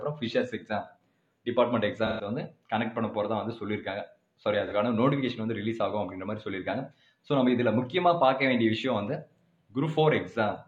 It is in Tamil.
ஃபிஷர்ஸ் எக்ஸாம் டிபார்ட்மெண்ட் எக்ஸாம் வந்து கனெக்ட் பண்ண போகிறதா வந்து சொல்லியிருக்காங்க சாரி அதுக்கான நோட்டிஃபிகேஷன் வந்து ரிலீஸ் ஆகும் அப்படின்ற மாதிரி சொல்லியிருக்காங்க ஸோ நம்ம இதில் முக்கியமாக பார்க்க வேண்டிய விஷயம் வந்து குரூப் ஃபோர் எக்ஸாம்